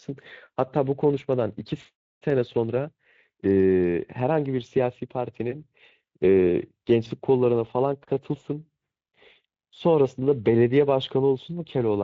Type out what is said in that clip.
Hatta bu konuşmadan iki sene sonra e, herhangi bir siyasi partinin e, gençlik kollarına falan katılsın. Sonrasında belediye başkanı olsun mu Keloğlan